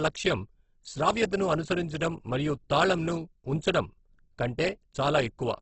లక్ష్యం శ్రావ్యతను అనుసరించడం మరియు తాళంను ఉంచడం కంటే చాలా ఎక్కువ.